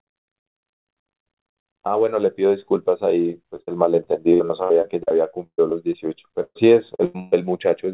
Ah, bueno, le pido disculpas ahí, pues el malentendido, no sabía que ya había cumplido los dieciocho pero sí es, el, el muchacho es